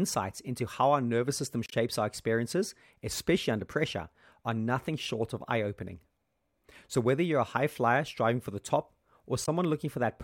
insights into how our nervous system shapes our experiences, especially under pressure, are nothing short of eye opening. So, whether you're a high flyer striving for the top or someone looking for that